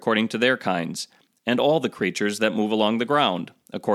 according to their kinds, and all the creatures that move along the ground according